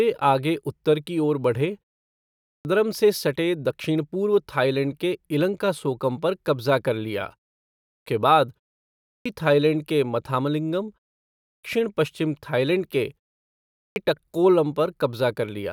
आगे उत्तर की ओर बढ़े कदरम से सटे दक्षिण पूर्व थाईलैंड के इलंकासोकम पर कब्ज़ा कर लिया उसके बाद थाईलैंड के मथामलिंगम दक्षिण पश्चिम थाईलैंड के थलाईटक्कोलम पर कब्ज़ा कर लिया।